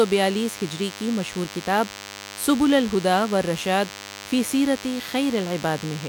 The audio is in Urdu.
بیالیس ہجری کی مشہور کتاب سبل الهدى والرشاد في سيرة خير العباد میں ہے۔